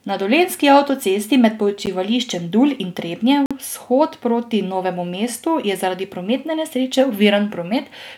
Na dolenjski avtocesti med počivališčem Dul in Trebnje vzhod proti Novemu mestu je zaradi prometne nesreče oviran promet,